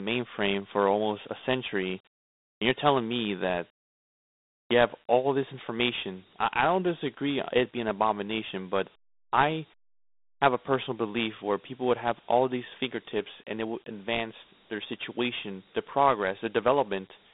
mainframe for almost a century, and you're telling me that you have all this information. I, I don't disagree it being an abomination, but I have a personal belief where people would have all these fingertips and it would advance their situation, the progress, the development.